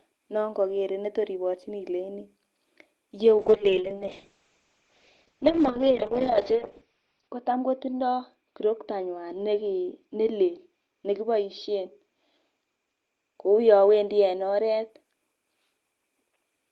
no kakerei netokoi iporchini ileini yeu kolelen ne nemakere koyochei cham kotindoi kirokto ng'wan nelel nekiaboishe kouyo wendi eng oret